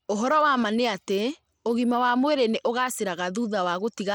Ũhoro wa ma nĩ atĩ, ũgima wa mwĩrĩ nĩ ũgaacagĩra thutha wa gũtiga